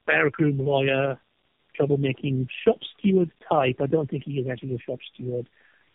room lawyer, troublemaking shop steward type. I don't think he is actually a shop steward.